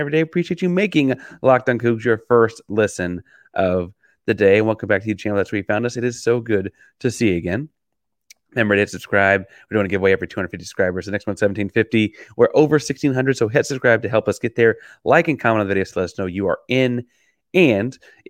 every day. Appreciate you making Locked On Coogs your first listen of the day. And welcome back to the channel. That's where you found us. It is so good to see you again. Remember to hit subscribe. we want to give away every 250 subscribers. The next one, 1750. We're over 1600, so hit subscribe to help us get there. Like and comment on the video to let us know you are in. And